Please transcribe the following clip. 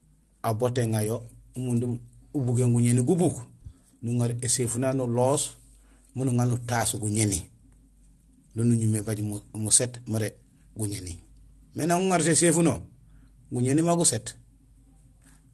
aw boot éŋa yo umundum ubugéén guñéni gubuk, nuŋaar éséfuno yayu nuŋa nuloos miin uŋa nutaas guñéni no nuñumé ébaaj muséét mara guñéni. Mais nang uŋarut éséfuno guñéni ma guséét.